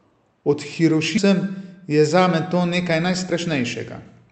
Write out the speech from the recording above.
Od Hirošime sem je zame to nekaj najstrašnejšega.